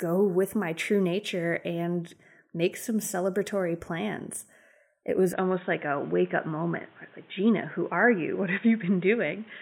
go with my true nature and make some celebratory plans. It was almost like a wake up moment I was like, Gina, who are you? What have you been doing?